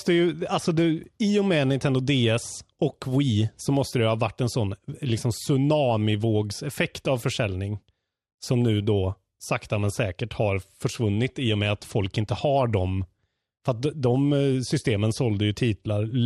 ju, alltså det, i och med Nintendo DS och Wii så måste det ha varit en sån liksom tsunamivågseffekt av försäljning som nu då sakta men säkert har försvunnit i och med att folk inte har dem. För att de eh, systemen sålde ju titlar